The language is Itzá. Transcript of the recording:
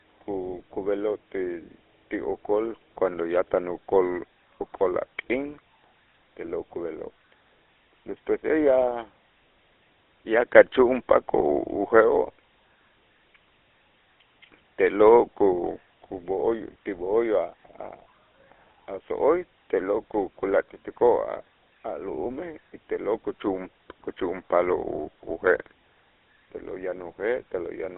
ku- kub'eloo' ti okol cuando ya tan ukol ukol a k'in te'lo' kub'eloo' despuesej ya ya kachu'unpakoo' uje'oo' te'lo' ku- kub'o'oy ti b'o'oy a' a' a' so'oy te'lo' ku- kulatzkutikoo' a' a' lu'umej y te'lo' kuchu'un- kuchu'unpal o uje' te'lo' yanäjej te'lo'